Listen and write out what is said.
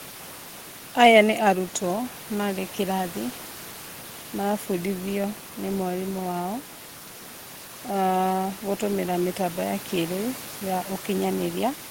Aya nĩ arutwo marĩ kĩrathi marabundithio nĩ mwarimũ wao, gũtũmĩra mĩtambo ya kĩrĩu ya ũkinyanĩria